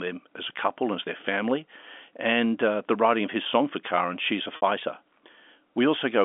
them as a couple, as their family, and uh, the writing of his song for Karin, She's a Fighter. We also go